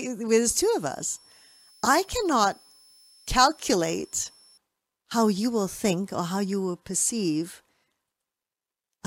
there's two of us. I cannot calculate how you will think or how you will perceive